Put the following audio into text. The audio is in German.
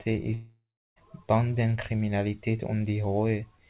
ist Bandenkriminalität und die hohe